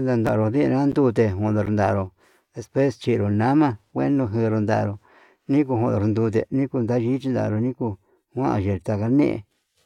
kuandaro ninandute juner naró, especie ndo nama, ngueno njenro ndanró nikon dandute niko nda'í yindanru nuu kuandeta, ndañe'e.